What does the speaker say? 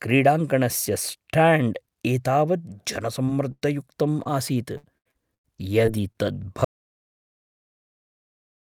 क्रिकेट्क्रीडाङ्गणस्य stand एतावत् जनसम्मर्दयुक्तम् आसीत्, यदि तत्